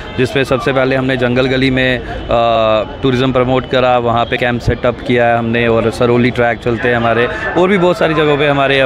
जिसमें सबसे पहले हमने जंगल गली में टूरिज़्म प्रमोट करा वहाँ पे कैंप सेटअप किया है हमने और सरोली ट्रैक चलते हैं हमारे और भी बहुत सारी जगहों पे हमारे